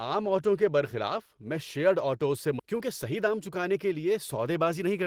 عام آٹوؤں کے برخلاف، میں شیٔرڈ آٹوز سے کیونکہ صحیح دام چکانے کے لیے سودا بازی نہیں